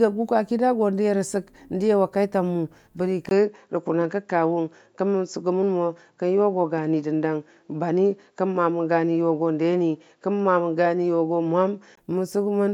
gʊka ki da yo dəye rə sək, dəye wa kaitan mʊ, bərə ki rə kʊnung kə kawʊng kəmən sʊgʊmən mo kən yʊgo gani dəndang bani, kən mamən guni deni kən mamən yani yʊgo mwam, mən sʊgʊmən